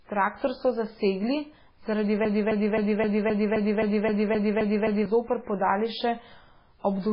Traktor so zasegli, zaradi zoper podali še